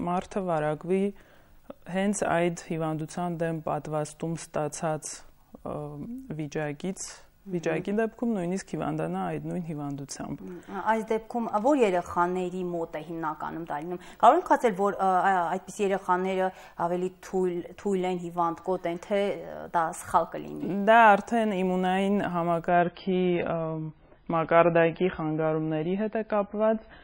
մարդը վարակվի հենց այդ հիվանդության դեմ պատվաստում ստացած վիճակից վիճակի դեպքում նույնիսկ հիվանդանա այդ նույն հիվանդությամբ։ Այս դեպքում որ երեխաների մոտ է հիմնականում տալինում։ Կարող ենք ասել, որ այդպես երեխաները ավելի թույլ թույլ են հիվանդ կոտ են, թե դա սխալ կլինի։ Դա արդեն իմունային համակարգի և, մակարդակի խանգարումների հետ է կապված,